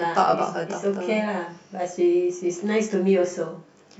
lah it's it's okay lah but she's she's nice to me also